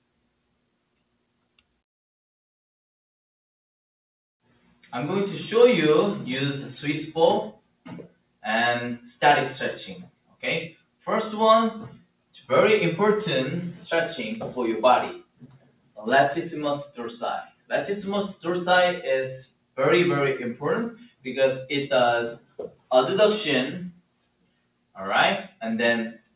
I'm going to show you use Swiss ball and static stretching. Okay, first one, it's very important stretching for your body latissimus dorsi. Latissimus dorsi is very, very important because it does adduction, all right, and then